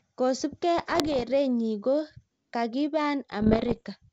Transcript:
Kosupgei ak kereen nyii ko kakipaan Amerika